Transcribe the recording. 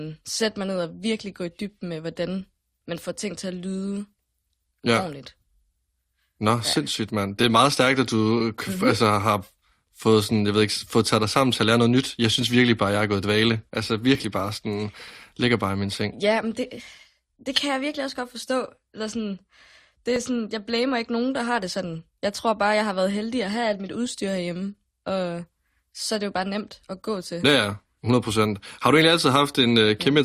sætte mig ned og virkelig gå i dybden med, hvordan man får ting til at lyde ja. ordentligt. Nå, ja. sindssygt, mand. Det er meget stærkt, at du øh, mhm. altså, har fået sådan, jeg ved ikke, fået taget dig sammen til at lære noget nyt. Jeg synes virkelig bare, at jeg er gået dvale. Altså virkelig bare sådan, ligger bare i min seng. Ja, men det, det kan jeg virkelig også godt forstå. Eller sådan, det er sådan, jeg blamer ikke nogen, der har det sådan. Jeg tror bare, jeg har været heldig at have alt mit udstyr herhjemme. Og så er det jo bare nemt at gå til. Ja, ja. 100 procent. Har du egentlig altid haft en øh, kæmpe ja.